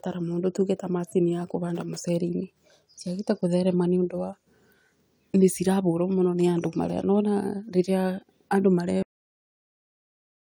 mũndũtuge ta macini ya kũbanda mũcere-inĩ ciagĩte gũtherema, nĩ ũndũ wa nĩ cirabũrwo mũno nĩ andũ marĩa. Wona rĩrĩa andũ andũ